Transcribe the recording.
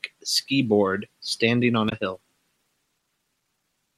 ski board standing on a hill